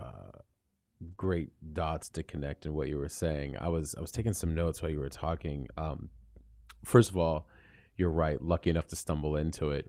great dots to connect in what you were saying. I was I was taking some notes while you were talking. Um, first of all, you're right. Lucky enough to stumble into it